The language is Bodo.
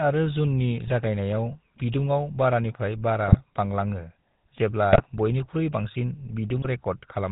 आरो जूननि जागायनायाव बिदुङाव बारानिफ्राय बारा बांलाङो जेब्ला बयनिख्रुइ बांसिन बिदुं रेकर्ड खालामनाय